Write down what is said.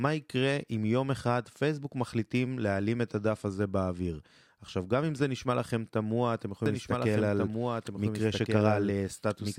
מה יקרה אם יום אחד פייסבוק מחליטים להעלים את הדף הזה באוויר. עכשיו, גם אם זה נשמע לכם תמוה, אתם יכולים להסתכל על מקרה שקרה לסטטוסים